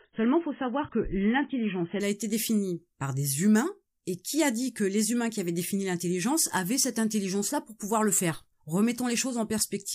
Seulement, faut savoir que l'intelligence, elle a été définie par des humains et qui a dit que les humains qui avaient défini l'intelligence avaient cette intelligence-là pour pouvoir le faire Remettons les choses en perspective.